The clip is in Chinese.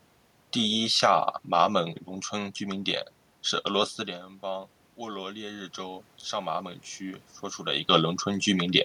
第一下马蒙农村居民点是俄罗斯联邦沃罗涅日州上马蒙区所属的一个农村居民点